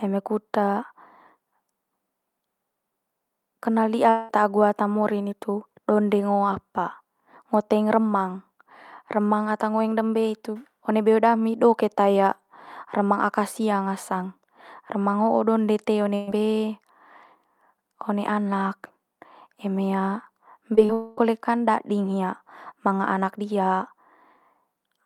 eme kut kenal di'a keta agu ata mori'n hitu donde ngo apa ngo teing remang. Remang ata ngoeng de mbe hitu one beo dami do keta remang akasia ngasang. Remang ho donde teing one mbe, one anak'n eme. Mbe kole kan dading hia, manga anak dia